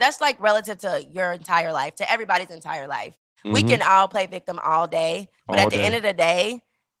that's like relative to your entire life, to everybody's entire life. Mm-hmm. We can all play victim all day, but all at the day. end of the day,